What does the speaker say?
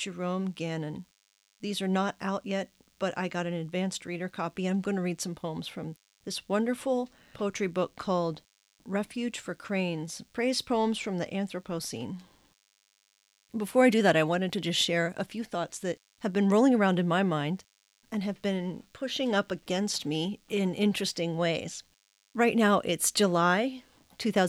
Jerome Gagnon. These are not out yet, but I got an advanced reader copy. I'm going to read some poems from this wonderful poetry book called Refuge for Cranes Praise Poems from the Anthropocene. Before I do that, I wanted to just share a few thoughts that have been rolling around in my mind and have been pushing up against me in interesting ways. Right now it's July